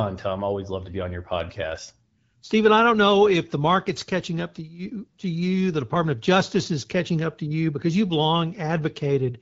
on, Tom. Always love to be on your podcast. Stephen, I don't know if the market's catching up to you, to you, the Department of Justice is catching up to you, because you've long advocated